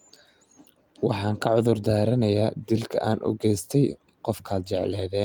Waxaan ka cudur daaranayaa dilka an ugestay qofkad jecleden.